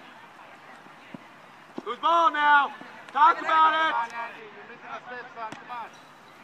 Who's ball now? Talk about